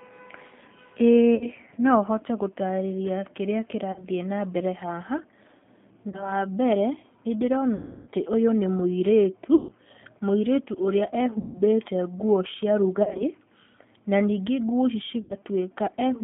Ĩĩ no hote gũtarĩria kĩrĩa kĩrathiĩ na mbere haha, mbere, nĩ ndĩrona atĩ ũyũ nĩ mũirĩtu. mũirĩtu ũrĩa ehumbĩte nguo ciarugarĩ, na ningĩ nguo ici cigatuĩka